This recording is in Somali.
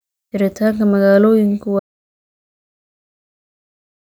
Xiritaanka magaalooyinku